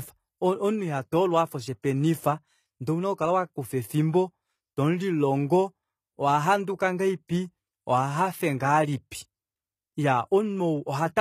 omunhu ihatoolwa afa oshepenifa ndee ouna okukala wakufa efimbo tomulilongo ohahanduka ngahelipi ohahafe ngahelipi iyaa omunhu